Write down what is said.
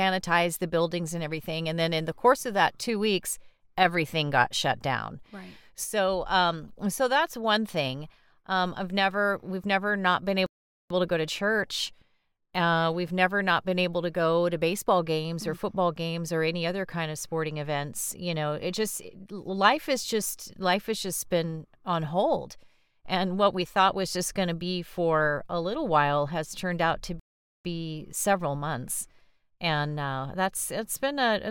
sanitize the buildings and everything. And then in the course of that two weeks, everything got shut down. Right. So, um, so that's one thing. Um, I've never, we've never not been able to go to church. Uh, we've never not been able to go to baseball games or mm. football games or any other kind of sporting events. You know, it just life is just life has just been on hold, and what we thought was just going to be for a little while has turned out to be several months, and uh, that's it's been a